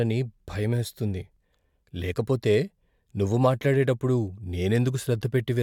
భయమేస్తుంది, లేకపోతే నువ్వు మాట్లాడేటప్పుడు నేను ఎందుకు శ్రద్ధ పెట్టి